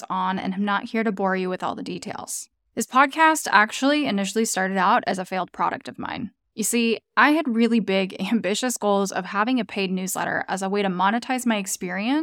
on, and I'm not here to bore you with all the details. This podcast actually initially started out as a failed product of mine. You see, I had really big, ambitious goals of having a paid newsletter as a way to monetize my experience